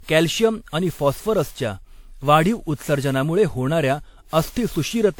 calcium आणि फॉस्फरसच्या वाढीव उत्सर्जनामुळे होणाऱ्या अस्थिसुषिरतेतून